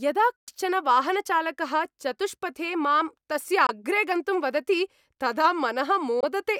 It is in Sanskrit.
यदा कश्चन वाहनचालकः चतुष्पथे माम् तस्य अग्रे गन्तुं वदति तदा मनः मोदते।